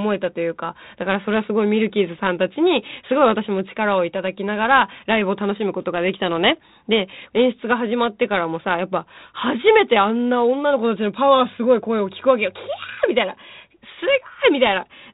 思えたというか、だからそれはすごいミルキーズさんたちに、すごい私も力をいただきながら、ライブを楽しむことができたのね。で、演出が始まってからもさ、やっぱ、初めてあんな女の子たちのパワーすごい声を聞くわけよ。キャーみたいな。すごいみたいな。